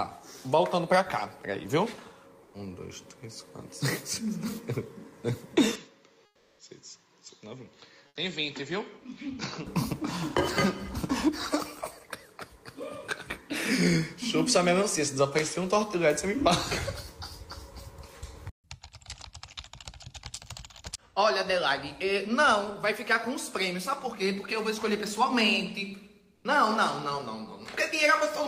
Tá, voltando pra cá. Peraí, viu? Um, dois, três, quatro, cinco, seis, seis, seis, nove. Tem vinte, viu? Chupa essa melancia, se desaparecer um tortilhete, você me paga. Olha, Adelaide, eh, não, vai ficar com os prêmios. Sabe por quê? Porque eu vou escolher pessoalmente. Não, não, não, não, não. Porque dinheiro é uma coisa que todo